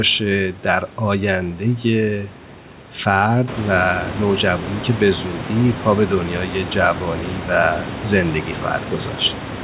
باشه در آینده فرد و نوجوانی که به زودی پا به دنیای جوانی و زندگی خواهد گذاشت